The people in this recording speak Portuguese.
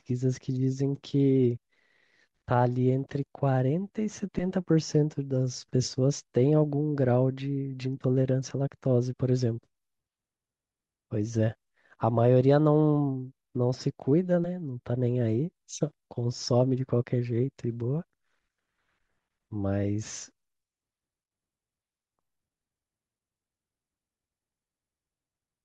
pesquisas que dizem que Tá ali entre 40 e 70% das pessoas tem algum grau de, de intolerância à lactose, por exemplo. Pois é. A maioria não, não se cuida, né? Não tá nem aí, só consome de qualquer jeito e boa. Mas,